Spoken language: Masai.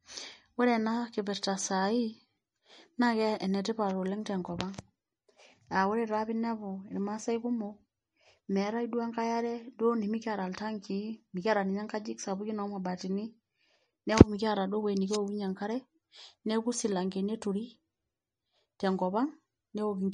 Oore eena kipirta saai, naa enetipat oleng tenkopang'. Ah oore taa peyie inepu irmaasae kumok meetae duo enkae aare nemekiata iltankii, mekiata ninye inkajijik sapuki omabatini, niaku mekiata duo ewueji nekiokunyie enkare, niaku isilankeni eturi, tenkop ang' neok